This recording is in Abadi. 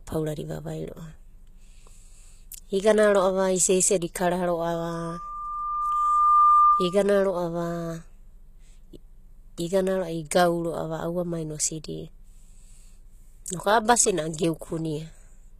eda paurada ivavai ro'ava. Igana ro'ava iseisedia ikara ro'ava. Igana ro'ava, igana ro'ava i gau ro'ava auamaina osidi inoku a'a basi na a'ana geukunia,